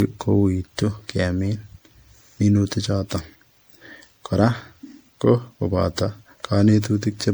kowuitu kemiin minitunik chotoon kora ko kobataa kanetutik